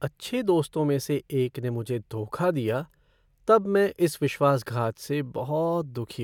अच्छे दोस्तों में से एक ने मुझे धोखा दिया तब मैं इस विश्वासघात से बहुत दुखी